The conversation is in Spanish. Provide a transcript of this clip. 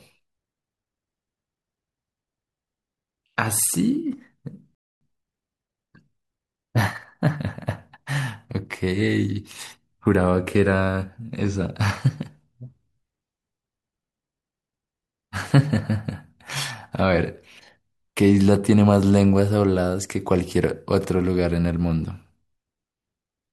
¿Así? Ok. Juraba que era esa. A ver, ¿qué isla tiene más lenguas habladas que cualquier otro lugar en el mundo?